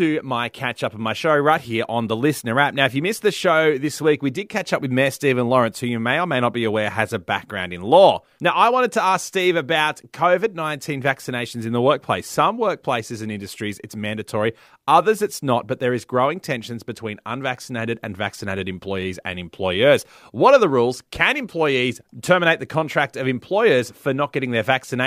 to my catch up of my show right here on the LiSTNR app. Now, if you missed the show this week, we did catch up with Mayor Stephen Lawrence, who you may or may not be aware has a background in law. Now, I wanted to ask Steve about COVID 19 vaccinations in the workplace. Some workplaces and industries it's mandatory, others it's not, but there is growing tensions between unvaccinated and vaccinated employees and employers. What are the rules? Can employees terminate the contract of employers for not getting their vaccinations